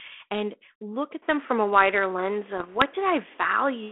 and look at them from a wider lens of what did I value